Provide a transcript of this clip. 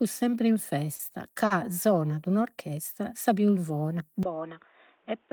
sempre in festa, ca sonat un'orchestra sa pius bona, e pro